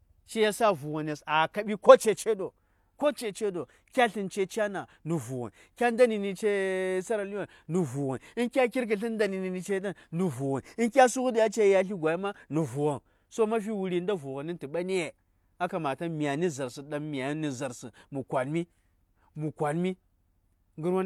Shiyasa vu:gənes a kaɓi ko ce ce ɗo- ko ce ce ɗo, kya sllən ce china, nə vu:gən, kya nda nəni ce seraleon, nə vu:gən, kya kir ɗi kesli ce ɗan, nə vu:gən, kya sughə ɗi ce yasli gwai ma nə vu:gən. so ma fi wuri nda vu:gən nən tə ɓane? A kamata myani za:rsə, ɗaŋ myani za:rsə mə kwa:nme-mə kwa:nme, gərwon